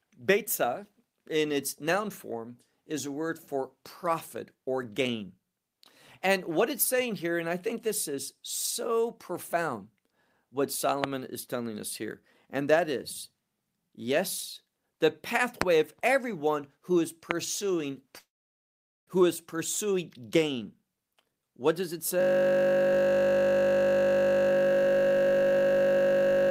betsa, in its noun form, is a word for profit or gain. And what it's saying here, and I think this is so profound, what Solomon is telling us here, and that is yes, the pathway of everyone who is pursuing who is pursuing gain. What does it say?